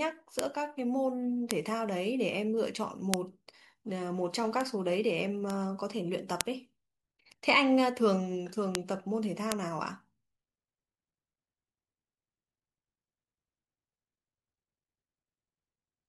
nhắc giữa các cái môn thể thao đấy để em lựa chọn một là một trong các số đấy để em ờ, có thể luyện tập ấy. Thế anh ờ, thường thường tập môn thể thao nào ạ?